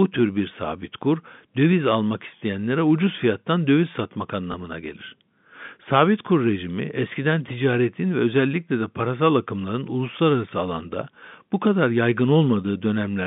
bu tür bir sabit kur döviz almak isteyenlere ucuz fiyattan döviz satmak anlamına gelir. Sabit kur rejimi eskiden ticaretin ve özellikle de parasal akımların uluslararası alanda bu kadar yaygın olmadığı dönemlerde